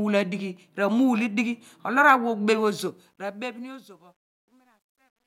adighi ra mulidighi ole ra wa obeph ozoh ra bephni ozohpho ku mi ra sephmi